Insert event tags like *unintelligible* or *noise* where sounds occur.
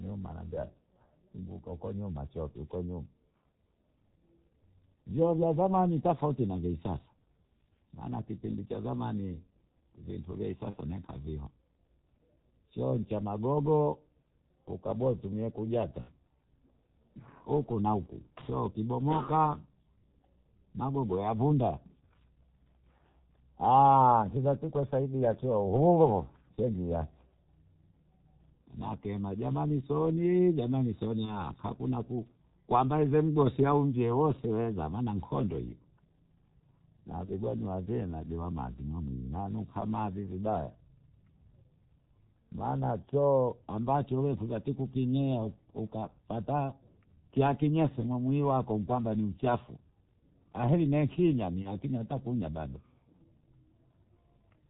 nyuma aniambia zunguka huko nyuma choo kipo nyuma vyoo cha zamani tofauti na kisasa maana kipindi cha zamani vitu vya kisasa naweka vyoo choo cha magogo ukabua utumie kujata huku na huku choo kibomoka magogo yavunda *hesitation* *unintelligible* manaake jamani soni jamani soni *hesitation* hakuna ambayesemgosi au vyemuosi wenza *unintelligible* na nuka mavi vibaya maana choo ambacho hutakiwa kukinyea ukapata kinyesi umwiwiwako kwamba ni uchafu aheri ni akinya lakini hats kunya bado.